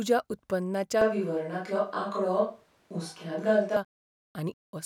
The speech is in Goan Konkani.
तुज्या उत्पन्नाच्या विवरणांतलो आंकडो हुसक्यांत घालता आनी